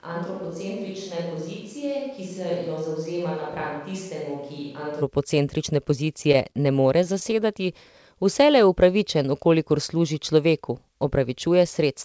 antropocentrične pozicije, ki se jo zavzema napram tistemu, ki antropocentrične pozicije ne more zasedati, vselej upravičen, v kolikor služi človeku, opravičuje sredstva.